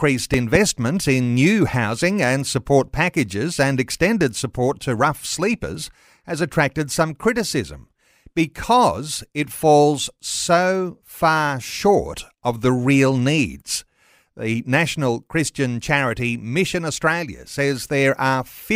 investment in new housing and support packages and extended support to rough sleepers has attracted some criticism because it falls so far short of the real needs. The National Christian Charity Mission Australia says there are